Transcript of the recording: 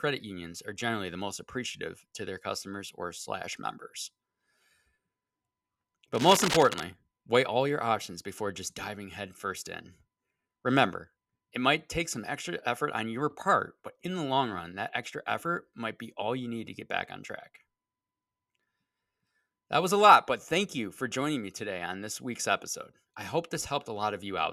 credit unions are generally the most appreciative to their customers or slash members. But most importantly, weigh all your options before just diving headfirst in. Remember, it might take some extra effort on your part, but in the long run, that extra effort might be all you need to get back on track. That was a lot, but thank you for joining me today on this week's episode. I hope this helped a lot of you out